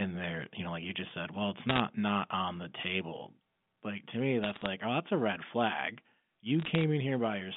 and they're, you know, like you just said, well, it's not not on the table. Like to me, that's like, oh, that's a red flag. You came in here by